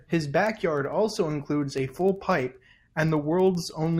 His backyard also includes a full pipe and the worlds only